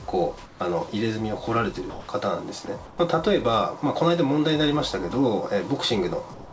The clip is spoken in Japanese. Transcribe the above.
構あの入れ墨を掘られてる方なんですね、まあ、例えば、まあ、この間問題になりましたけど、えボクシングの